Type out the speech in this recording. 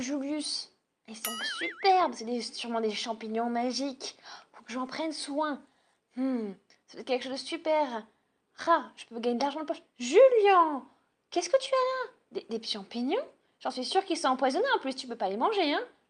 Julius. Ils sont superbes. C'est sûrement des champignons magiques. Faut que j'en prenne soin. Hmm, c'est quelque chose de super. rare. je peux gagner de l'argent de poche. Julien Qu'est-ce que tu as là des, des champignons J'en suis sûre qu'ils sont empoisonnés. En plus, tu peux pas les manger, hein